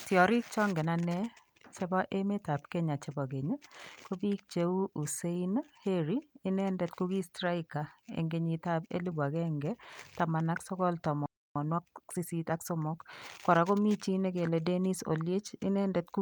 Tiarik chongen anne chebo emetab Kenya chebokeny, ko biik cheu Hussein Heri, inendet ko ki striker eng kenyitab 1983. Kora komi chi negele Dennis Oliech. Inendet ko